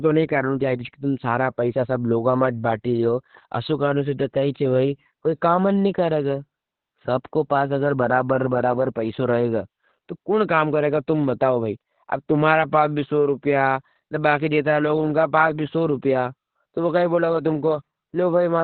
तो नहीं करनूँ चाहिए कि तुम सारा पैसा सब लोगा माँच बाती देओ। असो करनूँ से तो कही चे भाई कोई कामन नहीं करेगा। सबको पास अगर बराबर बराबर पैसो रहेगा। तो कुन काम करेगा तुम बताओ भाई। अब तुमारा पास भी सो रुपिया ना बाकि जेता लोग उनका पास भी सो रुपिया तो वो कही बोलागा तुमको लेओ भाई मारो